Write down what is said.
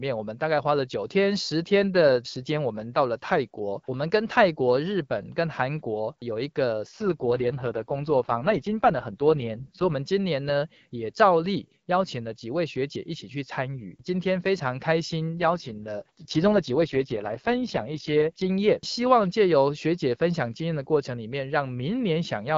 面，我们大概花了九天、十天的时间，我们到了泰国。我们跟泰国、日本、跟韩国有一个四国联合的工作坊，那已经办了很多年，所以我们今年呢也照例邀请了几位学姐一起去参与。今天非常开心，邀请了其中的几位学姐来分享一些经验，希望借由学姐分享经验的过程里面，让明年想要